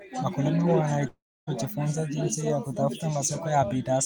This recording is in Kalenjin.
Wakulima wanahitaji kujifunza jinsi ya kutafuta masoko ya bidhaa